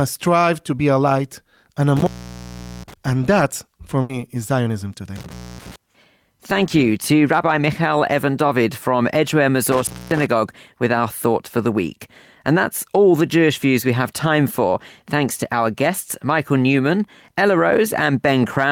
must strive to be a light and a and that, for me, is Zionism today. Thank you to Rabbi Michal Even David from Edgeware Masorti Synagogue with our thought for the week. And that's all the Jewish views we have time for. Thanks to our guests, Michael Newman, Ella Rose, and Ben Crown,